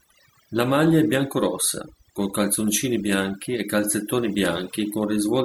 La maglia è biancorossa, con calzoncini bianchi e calzettoni bianchi con risvolto